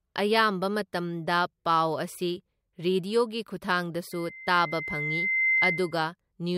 ꯑꯌꯥꯝꯕ ꯃꯇꯝꯗ ꯄꯥꯎ ꯑꯁꯤ ꯔꯤꯗꯤꯌꯣꯒꯤ ꯈꯨꯠꯊꯥꯡꯗꯁꯨ ꯇꯥꯕ ꯐꯪꯏ ꯑꯗꯨꯒ